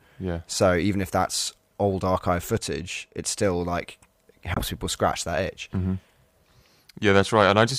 Yeah. So even if that's old archive footage, it still like helps people scratch that itch. Mm-hmm. Yeah, that's right. And I just